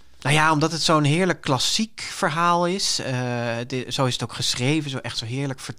Nou ja, omdat het zo'n heerlijk klassiek verhaal is. Eh, zo is het ook geschreven, zo echt zo heerlijk